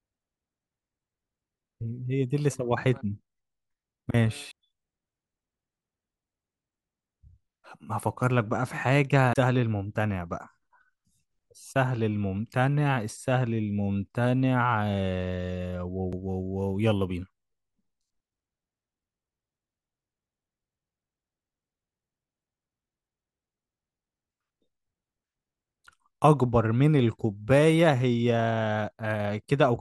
هي دي اللي سوحتني ماشي طب ما هفكر لك بقى في حاجة السهل الممتنع بقى السهل الممتنع السهل الممتنع آه، و و و و يلا بينا أكبر من الكوباية هي آه، كده أو